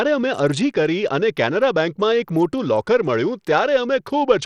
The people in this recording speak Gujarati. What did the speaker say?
જ્યારે અમે અરજી કરી અને કેનેરા બેંકમાં એક મોટું લોકર મળ્યું ત્યારે અમે ખૂબ જ